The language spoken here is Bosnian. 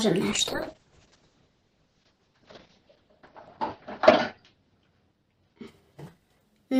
нещо.